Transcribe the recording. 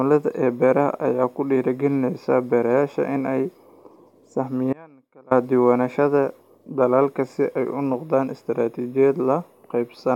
cimilada ee beeralayda ayaa ku dhiirigelinaysa beeralayda inay sahamiyaan kala-duwanaanshaha dalagga si ay u noqoto istaraatijiyad la qabsanaysa.